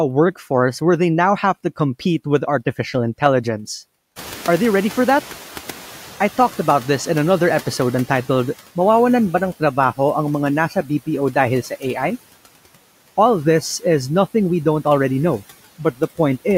a workforce where they now have to compete with artificial intelligence. Are they ready for that? I talked about this in another episode entitled "Mawawanan ba ng trabaho ang mga nasa BPO dahil sa AI? All this is nothing we don't already know, but the point